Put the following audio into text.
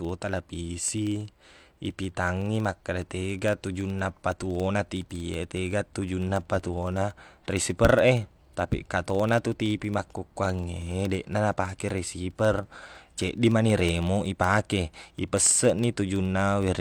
televisi, ipitangngi makkeda tega tujunna patuona tivi e, tega tujunna patuona reciver e. Tapi katona tu tivi makkukkuang e, deqna napake reciver. Ceddi mani remoq ipake. Ipesseqmi tujunna